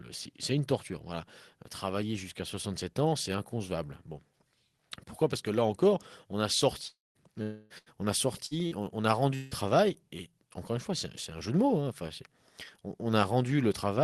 c'est une torture, voilà. Travailler jusqu'à 67 ans, c'est inconcevable. Bon. Pourquoi Parce que là encore, on a sorti, on a sorti, on, a rendu travail, et encore une fois, c'est un jeu de mots, hein, enfin, on, a rendu le travail,